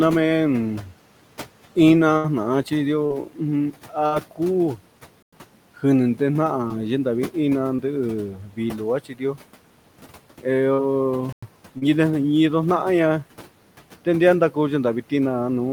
mé'en, in'¿a na chindi'ó ujun akúu jinatena yanivixna nandu viluu yaxhivió endo iño ino na'a ña ndendianda kochi ndavii tiná nuu